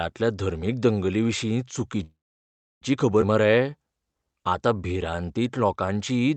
धर्मीक दंगलीविशीं चुकिची खबर मरे. आतां भिरांतीन लोकांची